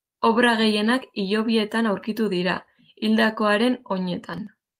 Obra gehienak hilobietan aurkitu dira, hildakoaren oinetan.